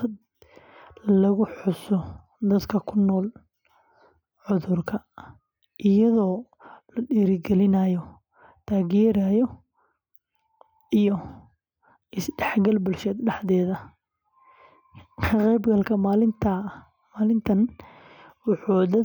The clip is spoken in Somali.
lagu xuso dadka ku nool cudurka, iyadoo la dhiirrigelinayo taageero iyo isdhexgal bulshada dhexdeeda. Ka qaybgalka maalintan wuxuu